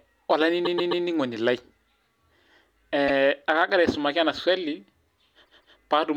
Olaininingoni lai e kaagira aisumaki ena swali peyie